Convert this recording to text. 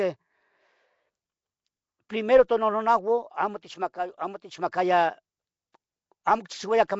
primero tonanahuan otechmaquiaya amo ochihchiuayah ica